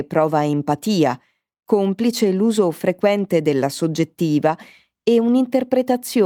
prova empatia, complice l'uso frequente della soggettiva e un'interpretazione